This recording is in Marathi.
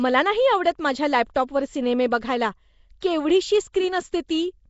मला नाही आवडत माझ्या लॅपटॉपवर सिनेमे बघायला. केवढीशी स्क्रीन असते ती.